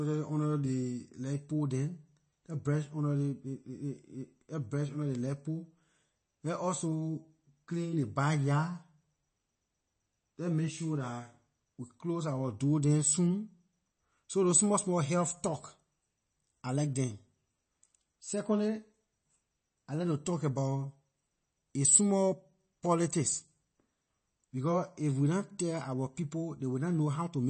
especially under the light pole dem, let brush under let's brush under ley light pole, let also clean the backyard, let's make sure dah we close our door dem soon, so those small small health talk I like them. Secondly, I like to talk about a small politics because if we nah teh our people they will not know how to